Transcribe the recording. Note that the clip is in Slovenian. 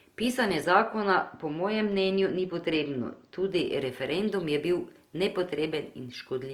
Pisanje zakona po mojem mnenju ni potrebno, tudi referendum je bil nepotreben in škodljiv.